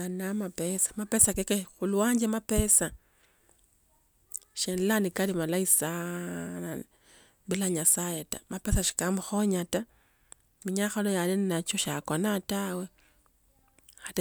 na na mapesa. mapesa kheke kholwanje mapesa shenlila likari na malayi saaaana bila nyasaye taa mapesa shikambo honya ta, munyakho relanachosha ako, na tawe.